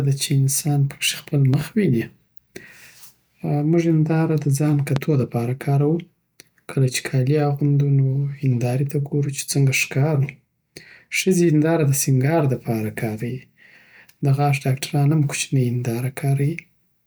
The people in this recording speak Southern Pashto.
ده چی انسان پکښې خپل مخ ویني. موږ هنداره د ځان کتو د پاره کاروو. کله چی کالی اغوندو، نو هندارې ته ګورو چی څنګه ښکارو ښځی هنداره د سینګار دپاهر کاروي. د عاښ ډاکټران هم کوچنۍ هندارې کاروي.